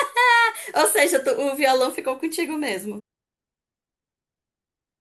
Ou seja, tu- o violão ficou contigo mesmo.